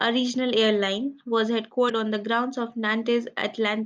a regional airline, was headquartered on the grounds of Nantes Atlantique